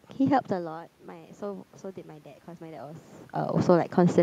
he helped a lot my so so did my dad cause my dad was uh also like constantly